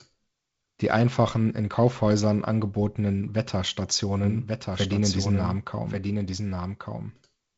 Die einfachen in Kaufhäusern angebotenen „Wetterstationen“ verdienen diesen Namen kaum.